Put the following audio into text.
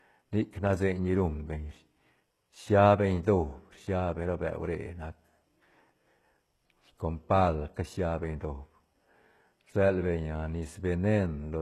nic nac seiñ ni ruñ beñ chic rsia beñ doob rsia beñ ra beu nac ne com pal casia beñ doob rbel beñ a nis venen lo